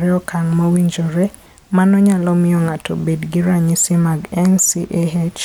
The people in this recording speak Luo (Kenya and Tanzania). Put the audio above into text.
e okang' mowinjore, mano nyalo miyo ng'ato obed gi ranyisi mag NCAH.